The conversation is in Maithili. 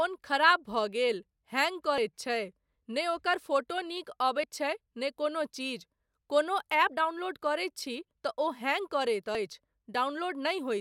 फोन खराब भऽ गेल, हैंग करैत छै, नहि ओकर फोटो नीक अबैत छै, नहि कोनो चीज। कोनो ऍप डाउनलोड करैत छी तँ ओ हैंग करैत अछि, डाउनलोड नहि